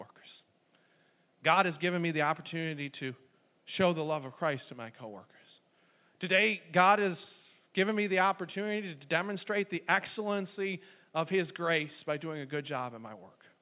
coworkers. God has given me the opportunity to show the love of Christ to my coworkers. Today, God has given me the opportunity to demonstrate the excellency of His grace by doing a good job in my work.